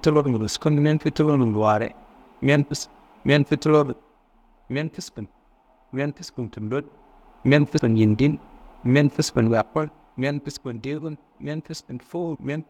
tin tulliyi, safun tukulla ndaku mborimia anumma